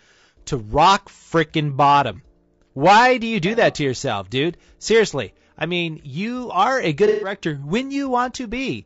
to rock freaking bottom? Why do you do that to yourself, dude? Seriously. I mean, you are a good director when you want to be.